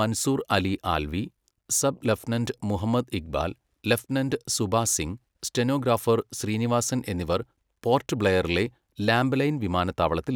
Mansoor Ali Alvi, sub lieutenant Muhammad Iqbal, lieutenant Suba Singh, stenographer Srinivasan എന്നിവർ Port ബ്ലെയറിലെ ലാംബലൈൻ വിമാനത്താവളത്തിൽ